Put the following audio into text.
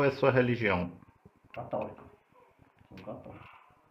é a sua religião? Católico. Sou católico.